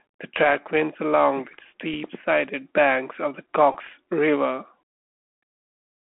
The track winds along the steep-sided banks of the Coxs River.